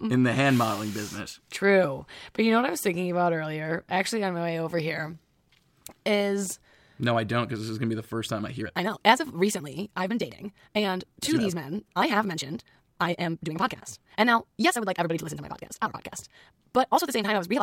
In the hand modeling business. True. But you know what I was thinking about earlier, actually on my way over here, is. No, I don't, because this is going to be the first time I hear it. I know. As of recently, I've been dating, and yes, to these have. men, I have mentioned I am doing a podcast. And now, yes, I would like everybody to listen to my podcast, our podcast. But also at the same time, I was